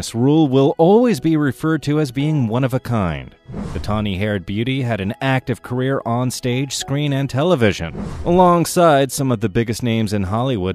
Rule will always be referred to as being one of a kind. The tawny haired beauty had an active career on stage, screen, and television, alongside some of the biggest names in Hollywood